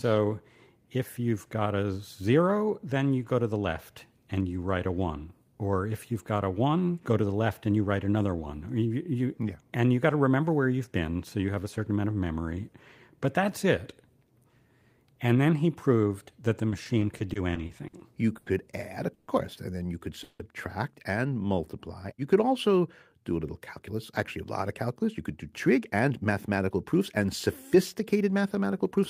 So, if you've got a zero, then you go to the left and you write a one. Or if you've got a one, go to the left and you write another one. You, you, yeah. And you got to remember where you've been, so you have a certain amount of memory. But that's it. And then he proved that the machine could do anything. You could add, of course, and then you could subtract and multiply. You could also do a little calculus, actually, a lot of calculus. You could do trig and mathematical proofs and sophisticated mathematical proofs.